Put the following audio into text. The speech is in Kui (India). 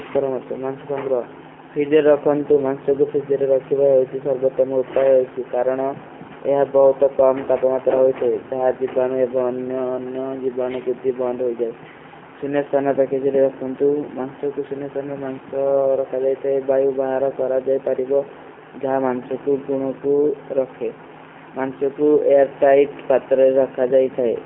କରାଊ ଥେ। ମାନ୍ସୋ ସଂଗ୍ରହ ଫିଜର ରଖାଂଟୁ। ମାନ୍ସୋ କୋ ଫିଜର ରଖୀ ବାଯା ହୋଚୀ, ସର୍ଵତର ଅମରଣ ପାଉଁ ହୋଚୀ, କାରଣ ଐହାଂ ବହୁତ କମ ତାପଂ ମାତର ହୋଈତେ। ଜହାଁ ଜୀଵାନୋଂ ଏବ ଅନ୍ଯା ଅନ୍ଯା ଜୀଵାନୋଂ ପୁଦ୍ଧୀ ବଂଦ ହୋଜାଈ ସୁନ୍ଯସ୍ତାନା ପୈକେଜେଲେ ରଖୂଂତୁ ମାଂସୋ କୁ ସୁନ୍ଯସ୍ତାନା ମାଂସୋ ରଖାଜାଈ ଥାଈ ବାଯୂ ବାହରା କରାଜାଈ। ପାରୀବୋ ଜହାଁ ମାଂସୋ କୁ କୁନୋ କୁ ରଖେ ମାଂସୋ କୁ ଏର ଟାଇଟ ପାତରେ ରଖାଜାଈ ଥାଈ